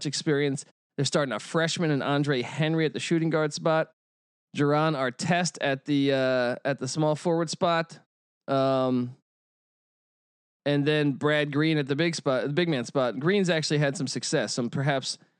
experience. They're starting a freshman and Andre Henry at the shooting guard spot. Jerron Artest at the uh, at the small forward spot. Um, and then Brad Greene at the big spot, the big man spot. Greene's actually had some success. Some perhaps